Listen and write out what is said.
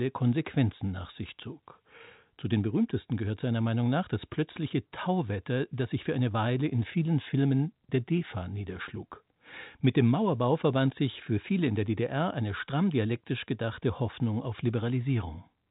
Konsequenzen nach sich zog. Zu den berühmtesten gehört seiner Meinung nach das plötzliche Tauwetter, das sich für eine Weile in vielen Filmen der DEFA niederschlug. Mit dem Mauerbau verwandt sich für viele in der DDR eine stramm dialektisch gedachte Hoffnung auf Liberalisierung.